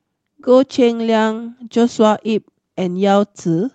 Goh Cheng Liang Joshua Ip and Yao Zi